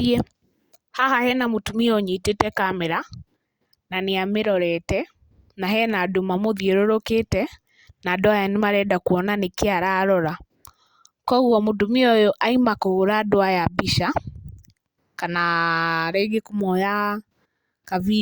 haha hena mũtumia ũnyitĩte kamera na nĩamĩrorete na hena andũ mamũthiũrũrũkĩte na andũ aya nĩmarenda kũona nĩkĩĩ ararora. Koguo mũtumia ũyũ auma kũhũra andũ aya mbica kana rĩngĩ kũmoya kabindiũ